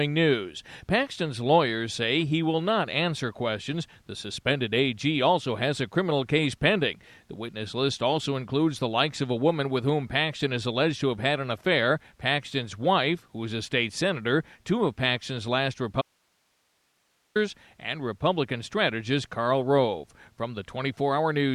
News. Paxton's lawyers say he will not answer questions. The suspended AG also has a criminal case pending. The witness list also includes the likes of a woman with whom Paxton is alleged to have had an affair, Paxton's wife, who is a state senator, two of Paxton's last Republican challengers, and Republican strategist Karl Rove. From the 24 hour News